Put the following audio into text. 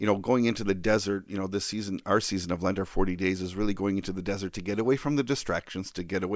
you know, going into the desert, you know, this season, our season of Lent, our 40 days, is really going into the desert to get away from the distractions, to get away